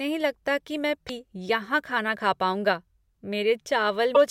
नहीं लगता कि मैं कभी यहाँ खाना खा पाउंगा, मेरे चावल कॉकरोच